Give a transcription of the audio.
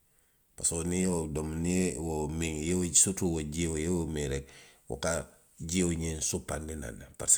parisiko niŋ i ye wo domo, i ye wo miŋ siritu i ye wo, wo jio i ye wo miŋ reki. wo ka jio ňiŋ suppandi naŋ ne. parisiko